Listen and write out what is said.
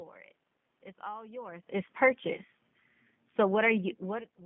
for it. It's all yours. It's purchased. So what are you, what,